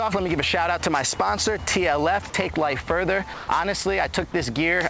off, let me give a shout out to my sponsor, TLF, Take Life Further. Honestly, I took this gear,